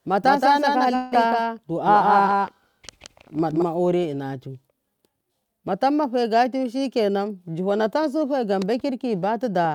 matan sa naka hali du a’a, duma duma aure ina tu ma tamma fegatu shikenan jifana tamsu fegam bukiriki batuda